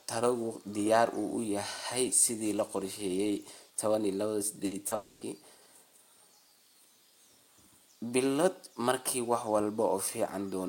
tallaalku diyaar u yahay sidii la qorsheeyay 12-18 bilood, markaa wax walba way fiicnaan doonaan.